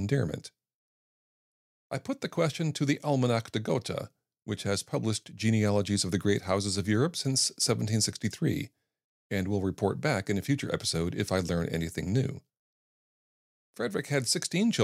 endearment. I put the question to the Almanach de Gotha, which has published genealogies of the great houses of Europe since 1763, and will report back in a future episode if I learn anything new. Frederick had 16